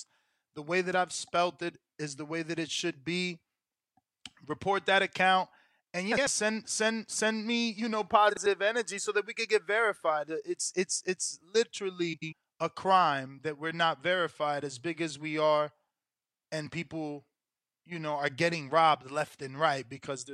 the way that I've spelt it is the way that it should be. Report that account. And yes, yeah, send send send me, you know, positive energy so that we could get verified. Uh, it's it's it's literally a crime that we're not verified as big as we are and people you know are getting robbed left and right because there's